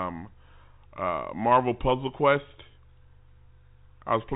um, uh, Marvel Puzzle Quest. I was